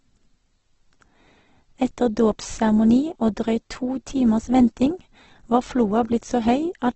Etter dåpsseremoni og drøyt to timers venting var floa blitt så høy